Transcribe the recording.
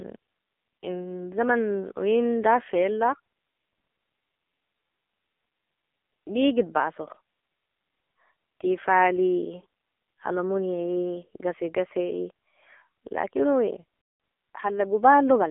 zaman oien dafiyala, digid baso tifale, alamoniaie, gasi gasie lakin owei hala gobalog